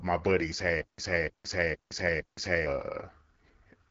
my buddies had, uh,